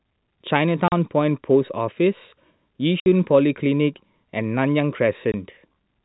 Chinatown Point Post Office Yishun Polyclinic and Nanyang Crescent